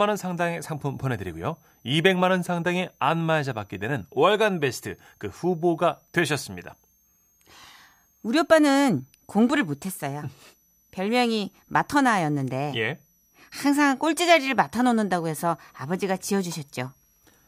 원 상당의 상품 보내드리고요. 200만 원 상당의 안마의자 받게 되는 월간 베스트 그 후보가 되셨습니다. 우리 오빠는 공부를 못했어요. 별명이 마터나였는데 예? 항상 꼴찌 자리를 맡아놓는다고 해서 아버지가 지어주셨죠.